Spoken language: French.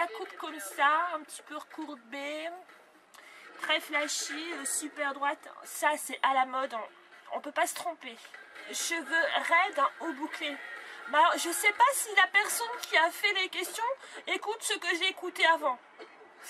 coupe comme ça, un petit peu recourbée, très flashy, euh, super droite. Ça, c'est à la mode. On peut pas se tromper. Cheveux raides, ou hein, bouclés Bah, je sais pas si la personne qui a fait les questions écoute ce que j'ai écouté avant. C'est